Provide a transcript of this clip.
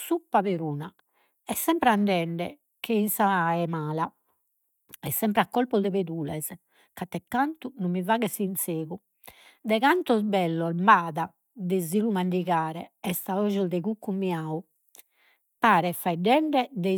suppa peruna, est sempre andende chei sa mala, est sempre a colpos de pedules. no mi faghes, de cantos bellos b'at de si lu mandigare, est a ojos de cuccummiau. Pares faeddende dai